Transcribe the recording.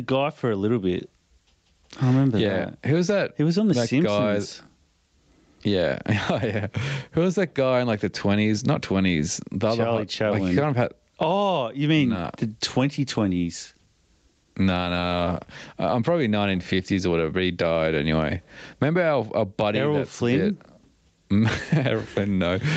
guy for a little bit. I remember yeah. that. Who was that? He was on the that Simpsons. Yeah. Oh yeah. Who was that guy in like the twenties? Not twenties. The other Charlie hot- Chaplin. Like, kind of had. Oh, you mean Nah. the 2020s? No, no. I'm probably 1950s or whatever. But he died anyway. Remember our, our buddy Errol that Flynn? Errol Flynn, no.